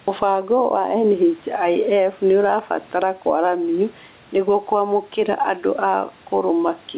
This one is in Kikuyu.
Mũbango wa NHIF nĩ ũrabatarania kũaramio nĩguo kũamukĩra andũ akũrũ makĩria.